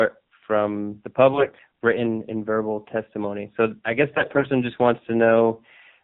from the public, written and verbal testimony. So I guess that person just wants to know